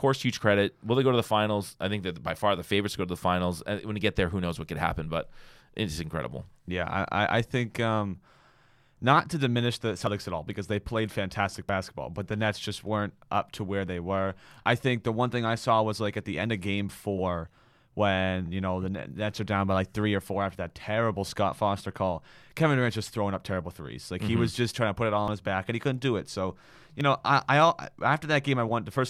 course, huge credit. Will they go to the finals? I think that by far the favorites go to the finals. When you get there, who knows what could happen? But it's incredible. Yeah, I I think. Um, not to diminish the Celtics at all because they played fantastic basketball, but the Nets just weren't up to where they were. I think the one thing I saw was like at the end of game four when, you know, the Nets are down by like three or four after that terrible Scott Foster call. Kevin Durant just throwing up terrible threes. Like mm-hmm. he was just trying to put it all on his back and he couldn't do it. So, you know, I, I after that game, I want the first